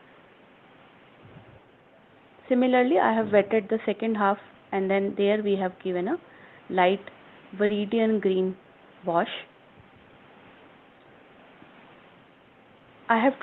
Similarly I have wetted the second half and then there we have given a light viridian green wash. I have